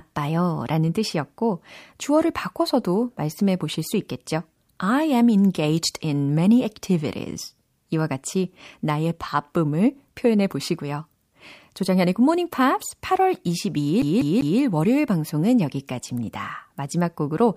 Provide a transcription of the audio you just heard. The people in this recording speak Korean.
바빠요 라는 뜻이었고, 주어를 바꿔서도 말씀해 보실 수 있겠죠. I am engaged in many activities. 이와 같이 나의 바쁨을 표현해 보시고요. 조정현의 굿모닝 팝스 8월 22일 월요일 방송은 여기까지입니다. 마지막 곡으로